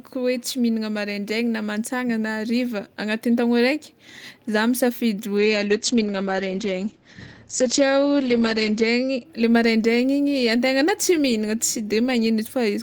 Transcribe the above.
hoe tsy mihignana maraindraigna na mantsiagna na hariva agnatin'ny taogno araiky, zah misafidy hoe aleo tsy mihignana maraindraigna satria ho le maraindraigny le maraindraigny igny antegna na tsy mihignana tsy de magnino izy fa izy